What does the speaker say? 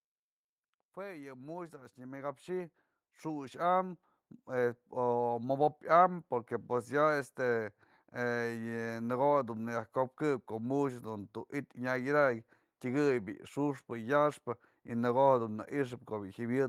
jue yë mu'uxë da'a a'ax nyamakapxyë xu'ux am o mobo'opë am, porque pues ya este, në ko'o du yë nëyëj ko'opkëp në ko'o mu'ux tu'it yanyakadakë tyëkëy bi'i xu'uxpë yaxpë y në ko'o du jyëmyëd